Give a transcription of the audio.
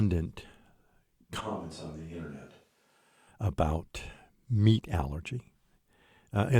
abundant comments on the internet about meat allergy. Uh, and